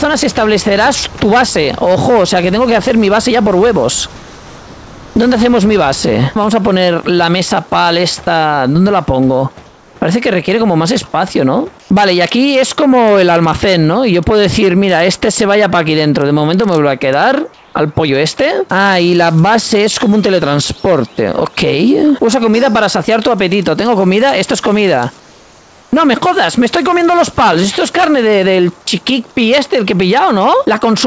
zona se establecerás tu base. Ojo, o sea que tengo que hacer mi base ya por huevos. ¿Dónde hacemos mi base? Vamos a poner la mesa PAL esta... ¿Dónde la pongo? Parece que requiere como más espacio, ¿no? Vale, y aquí es como el almacén, ¿no? Y yo puedo decir, mira, este se vaya para aquí dentro. De momento me lo a quedar al pollo este. Ah, y la base es como un teletransporte. Ok. Usa comida para saciar tu apetito. Tengo comida. Esto es comida. No, me jodas, me estoy comiendo los pals. Esto es carne de, del chiquipi este, el que he pillado, ¿no? La consumen